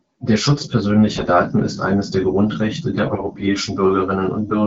Der Schutz persönlicher Daten ist eines der Grundrechte der europäischen Bürgerinnen und